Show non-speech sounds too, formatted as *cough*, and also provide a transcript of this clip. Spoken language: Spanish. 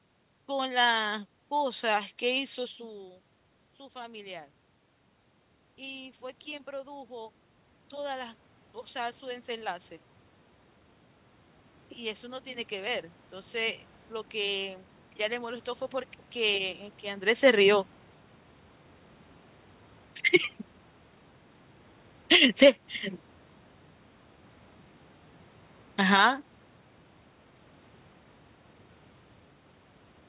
con las cosas que hizo su, su familiar y fue quien produjo todas las, o sea, su desenlace. Y eso no tiene que ver. Entonces, lo que ya le molestó fue porque que Andrés se rió. *laughs* Ajá,